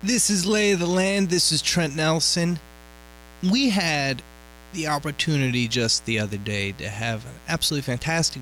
This is Lay of the Land. This is Trent Nelson. We had the opportunity just the other day to have an absolutely fantastic